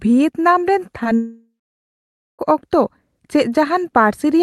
ᱵᱷᱤᱭᱮᱛᱱᱟᱢ ᱨᱮᱱ ᱛᱷᱟᱹᱱᱤᱭᱚ ᱚᱠᱛᱚ ᱪᱮᱫ ᱡᱟᱦᱟᱱ ᱯᱟᱹᱨᱥᱤ